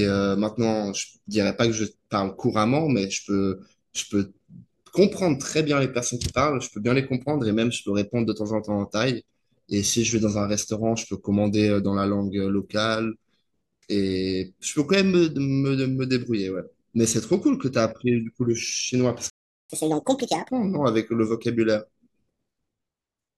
euh, maintenant, je dirais pas que je parle couramment, mais je peux... Je peux comprendre très bien les personnes qui parlent, je peux bien les comprendre et même je peux répondre de temps en temps en thaï. Et si je vais dans un restaurant, je peux commander euh, dans la langue euh, locale et je peux quand même me, me, me débrouiller, ouais. Mais c'est trop cool que tu as appris du coup le chinois parce que c'est une langue compliquée à apprendre, non, avec le vocabulaire.